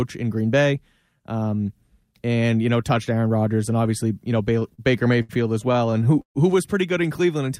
in Green Bay. Um, and you know touched Aaron Rodgers and obviously you know ba- Baker Mayfield as well, and who who was pretty good in Cleveland until